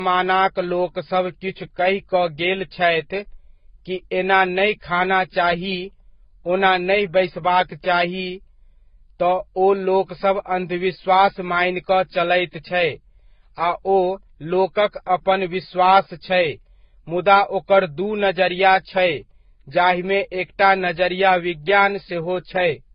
जमानाक लोकसभ किछु कहि कऽ गेल छथि, की एना नहि खाना चाही, ओना नहि बैसबाक चाहि ,तऽ ओ लोक अन्धविश्वास मानि कऽ चलैत छै आ ओ लोकक अपन विश्वास छै, मुदा ओकर दू नजरिया छै, जाहिमे एकटा नजरिया विज्ञान सेहो छै।